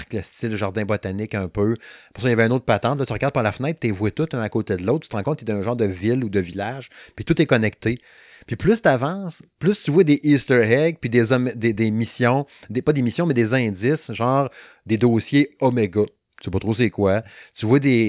le style jardin botanique un peu. Pour ça, il y avait un autre patente. tu regardes par la fenêtre, tu es vois tout un à côté de l'autre. Tu te rends compte que tu un genre de ville ou de village, puis tout est connecté. Puis plus tu avances, plus tu vois des Easter eggs, puis des, des, missions, pas des missions, mais des indices, genre des dossiers Omega. Tu sais pas trop c'est quoi. Tu vois des,